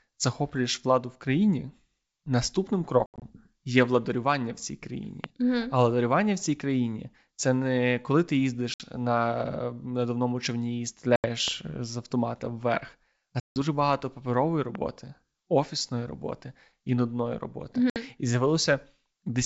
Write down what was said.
захоплюєш владу в країні, наступним кроком є владарювання в цій країні. Mm-hmm. А владарювання в цій країні це не коли ти їздиш на надувному човні і стріляєш е, з автомата вверх, а дуже багато паперової роботи, офісної роботи і нудної роботи. Mm-hmm. І з'явилося